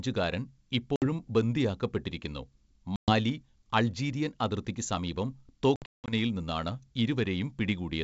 ഫ്രഞ്ചുകാരൻ ഇപ്പോഴും ബന്ദിയാക്കപ്പെട്ടിരിക്കുന്നു, Mali, Algerian അതിർത്തിക്ക് സമീപം തോക്കിൻ മുനയിൽ നിന്നാണ് ഇരുവരെയും പിടികൂടിയത്.